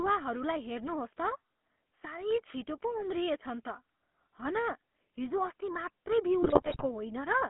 बिरुवाहरूलाई हेर्नुहोस् त, साह्रै छिटो पो उम्रिएछन् त। हन हिजोअस्ति मात्रै बिउ रोपेको होइन र?